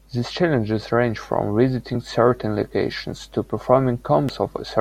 These challenges range from visiting certain locations to performing combos of a